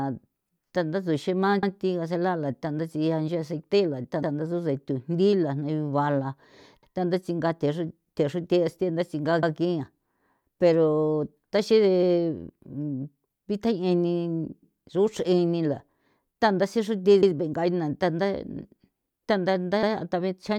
thanda thutsema thigase la la thanta thanda tsia inchi aceite la thanda suse tujndi la niu guala thanda tsinga the thexrute sina singa ngia pero thaxiree bitjañee ni xro uchre'e nila thanda xi xruthe benga'a na thanda ntha thabechjan